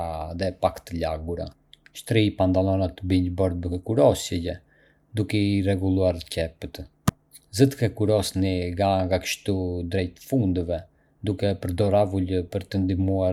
dhe pak të lagura. Shtrij pantallonat mbi një bordë hekurosjeje, duke i rregulluar qepjet. Zëni të hekurosni nga jastëku drejt fundeve, duke përdorur avull për të ndihmuar